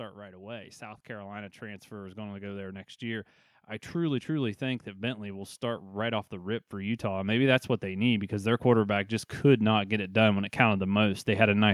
start right away. South Carolina transfer is going to go there next year. I truly, truly think that Bentley will start right off the rip for Utah. Maybe that's what they need because their quarterback just could not get it done when it counted the most. They had a nice